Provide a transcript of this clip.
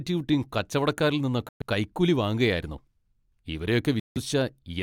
team കച്ചവടക്കാരിൽ നിന്നൊക്കെ കൈക്കൂലി വാങ്ങുകയായിരുന്നു, ഇവരെയൊക്കെ വിശ്വസിച്ച